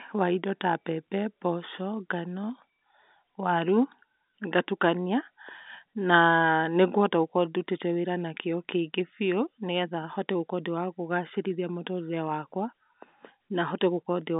wa indo ta mbembe, mboco, ngano, waru ngatukania na nĩngũhota gũkorwo ndutĩte wĩra na kĩo kĩingĩ biũ nĩgetha hote gũkorwo kũgacĩrithia mũtũrĩre wakwa na hote gũkorwo ndĩ